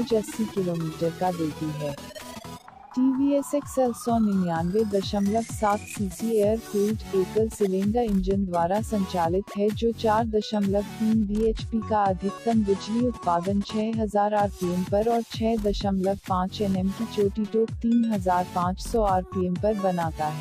अस्सी प्रति किलोमीटर का देती है टी वी एस एल सौ निन्यानवे दशमलव सात सी सी एयर कूल्ड एकल सिलेंडर इंजन द्वारा संचालित है जो चार दशमलव तीन बी एच पी का अधिकतम बिजली उत्पादन छह हजार आर पी एम पर और छह दशमलव पाँच एन एम की चोटी टोक तीन हजार पाँच सौ आर पी एम पर बनाता